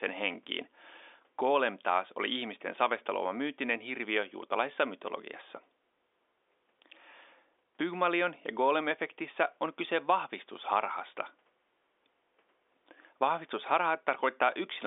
sen henkiin. Golem taas oli ihmisten savesta luoma myyttinen hirviö juutalaisessa mytologiassa. Pygmalion ja Golem-efektissä on kyse vahvistusharhasta – Vahvistusharha tarkoittaa yksilön